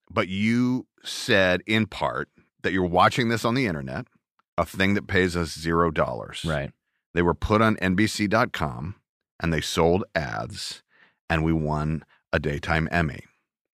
but you said in part that you're watching this on the internet, a thing that pays us zero dollars. Right. They were put on NBC.com and they sold ads, and we won a daytime Emmy